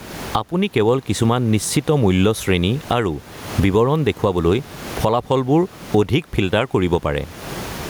আপুনি কেৱল কিছুমান নিশ্চিত মুল্য শ্ৰেণী আৰু বিৱৰণ দেখুৱাবলৈ ফলাফলবোৰ অধিক ফিল্টাৰ কৰিব পাৰে।